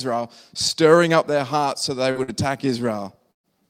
Israel, stirring up their hearts so they would attack Israel.